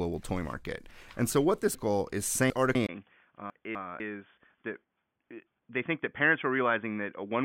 toy market. And so, what this article is saying uh, is that they think that parents were realizing that uh, one